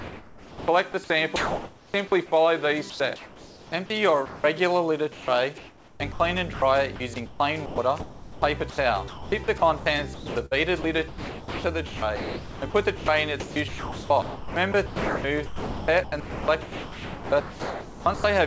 kit. To collect the sample, simply follow these steps. Empty your regular litter tray and clean and dry it using plain water and paper towel. Tip the contents of the beaded litter kit into the tray and put the tray in its usual spot. Remember to remove the pipette and the collection tube first though. Once they have